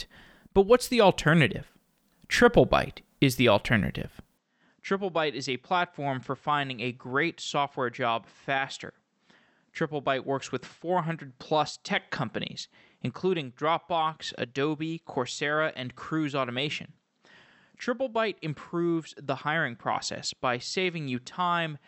but what's the alternative? TripleByte is the alternative. TripleByte is a platform for finding a great software job faster. TripleByte works with 400 plus tech companies, including Dropbox, Adobe, Coursera, and Cruise Automation. TripleByte improves the hiring process by saving you time